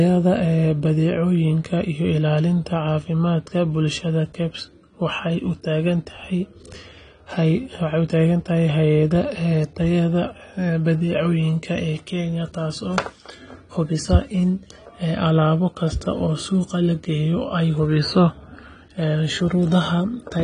tayada badeecooyinka iyo ilaalinta caafimaadka bulshada KEBS waxay u taagan tahay hay’adda tayada badeecooyinka ee Kenya taasoo hubisa in alaab kasta oo suuqa la keeno ay buuxiso shuruudaha